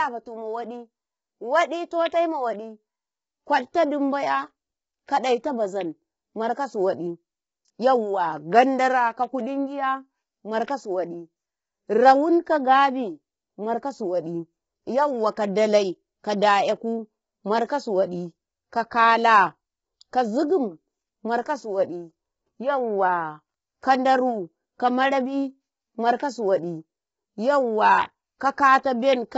dafatu ma waɗi, waɗi tote ma waɗi, kwalta dumbu'ya kadaita bazan, markasu waɗi, yauwa, gandara ka kuɗingiya markasu waɗi, rawun ka gabi markasu waɗi, yauwa ka daki ka da'yaku markasu waɗi, ka kala ka zigim markasu waɗi, yauwa ka Ndaru ka marabi markasu waɗi, yauwa ka kata ben ka